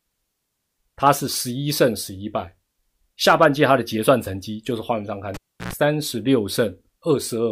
他是十一胜十一败，下半季他的结算成绩就是画面上看三十六胜二十二